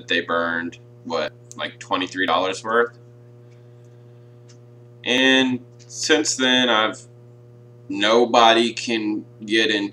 they burned what like twenty three dollars worth, and since then I've nobody can get in